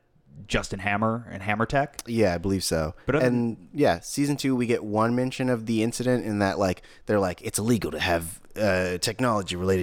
Justin Hammer and Hammer Tech. Yeah, I believe so. But and yeah, season two we get one mention of the incident in that like they're like it's illegal to have uh, technology related